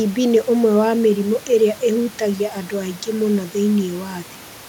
TB nĩ ũmwe wa mĩrimũ ĩrĩa ĩhutagia andũ aingĩ mũno thĩinĩ wa thĩ.